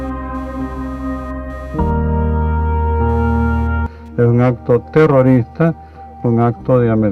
es un acto terrorista, un acto de